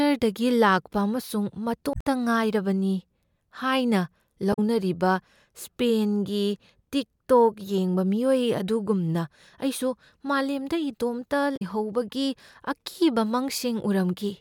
ꯐ꯭ꯌꯨꯆꯔꯗꯒꯤ ꯂꯥꯛꯄ ꯑꯃꯁꯨꯡ ꯃꯇꯣꯝꯇ ꯉꯥꯏꯔꯕꯅꯤ ꯍꯥꯏꯅ ꯂꯧꯅꯔꯤꯕ ꯁ꯭ꯄꯦꯟꯒꯤ ꯇꯤꯛꯇꯣꯛ ꯌꯦꯡꯕ ꯃꯤꯑꯣꯏ ꯑꯗꯨꯒꯨꯝꯅ ꯑꯩꯁꯨ ꯃꯥꯂꯦꯝꯗ ꯏꯇꯣꯝꯇ ꯂꯩꯍꯧꯕꯒꯤ ꯑꯀꯤꯕ ꯃꯪꯁꯤꯡ ꯎꯔꯝꯈꯤ꯫